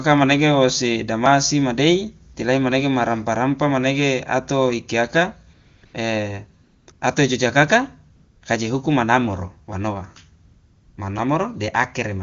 manege wosi damasi madei tilahi manege ma rampa rampa manege ato ikiaka e ato ijojakaka kaje huku ma namoro wa noa ma namoro de akere